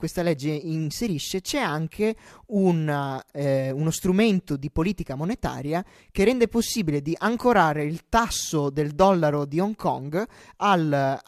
questa legge inserisce, c'è anche una, eh, uno strumento di politica monetaria che rende possibile di ancorare il tasso del dollaro di Hong Kong al,